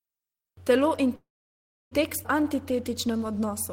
Telo in tekst antitetičnem odnosu.